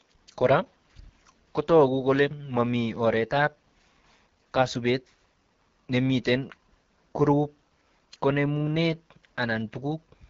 Kora , kotoku kole mami oretab kasubet nemiten korub konemunet anan tuguk